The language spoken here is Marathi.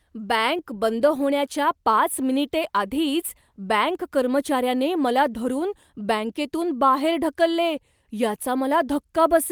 बँक बंद होण्याच्या पाच मिनिटे आधीच बँक कर्मचाऱ्याने मला धरून बँकेतून बाहेर ढकलले याचा मला धक्का